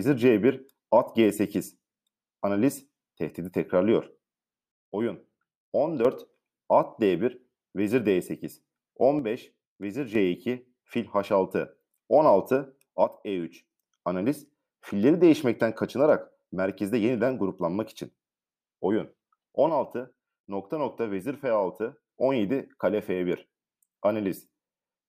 Vezir C1 At G8. Analiz tehdidi tekrarlıyor. Oyun 14 at D1 vezir D8. 15 vezir C2 fil H6. 16 at E3. Analiz filleri değişmekten kaçınarak merkezde yeniden gruplanmak için. Oyun 16 nokta nokta vezir F6 17 kale F1. Analiz